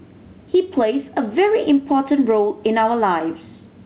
he plays a very important role in our lives